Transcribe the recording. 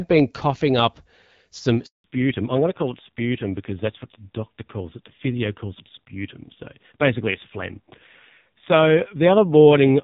been coughing up some sputum. I'm going to call it sputum because that's what the doctor calls it. The physio calls it sputum. So basically, it's phlegm. So the other morning,